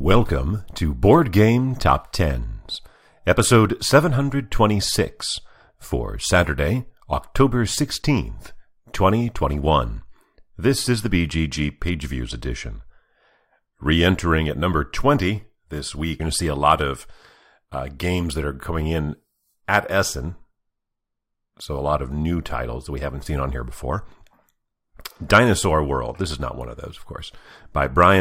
Welcome to Board Game Top Tens, episode 726 for Saturday, October 16th, 2021. This is the BGG Page Views edition. Re entering at number 20 this week going to see a lot of uh, games that are coming in at Essen. So a lot of new titles that we haven't seen on here before. Dinosaur World, this is not one of those, of course, by Brian